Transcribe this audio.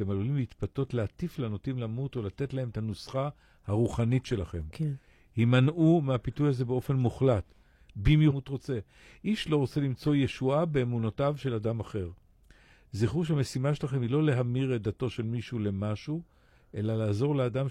עלולים להתפתות להטיף לנוטים למות או לתת להם את הנוסחה הרוחנית שלכם. כן. הימנעו מהפיתוי הזה באופן מוחלט. במיוחד למות רוצה. איש לא רוצה למצוא ישועה באמונותיו של אדם אחר. זכרו שהמשימה שלכם היא לא להמיר את דתו של מישהו למשהו, אלא לעזור לאדם